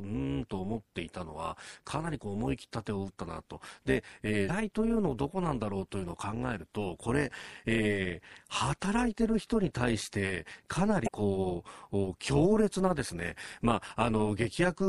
う、うーんと思っていたのは、かなりこう思い切った手を打ったなと。で、え狙いというのをどこなんだろうというのを考えると、これ、えー、働いてる人に対して、かなこう、強烈なですね、まあ、あの、劇薬